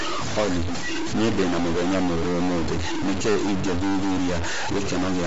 Olly niĩ ndĩ na mũthenya mũũru ũmũthĩ nĩ kĩĩ ingĩthuthuria gĩkeno